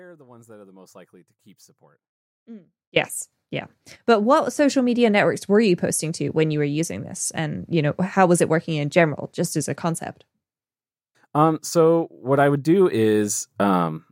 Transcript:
they're yes. Yeah. But what social media networks were you posting to when you were using this? And, you know, how was it working in general, just as a concept? Um, so what I would do is um,